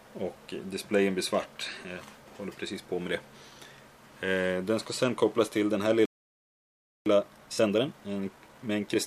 Och displayen blir svart. Jag håller precis på med det. Eh, den ska sen kopplas till den här lilla sändaren. Med en kristall